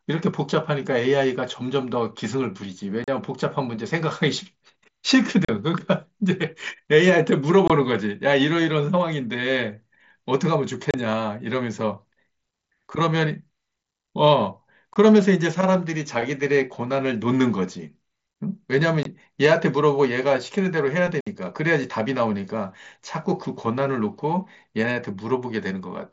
이렇게 복잡하니까 AI가 점점 더 기승을 부리지. 왜냐하면 복잡한 문제 생각하기 싫, 싫거든. 그러니까 이제 AI한테 물어보는 거지. 야, 이러이러한 상황인데 어떻게 하면 좋겠냐 이러면서 그러면 어 그러면서 이제 사람들이 자기들의 고난을 놓는 거지. 응? 왜냐하면 얘한테 물어보고 얘가 시키는 대로 해야 되니까 그래야지 답이 나오니까 자꾸 그 고난을 놓고 얘네한테 물어보게 되는 것 같아.